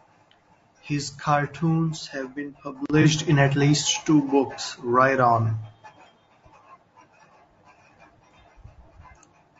His cartoons have been published in at least two books: Wright On!